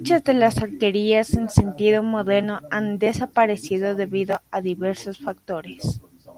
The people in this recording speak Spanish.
Muchas de las alquerías en sentido moderno han desaparecido debido a diversos factores.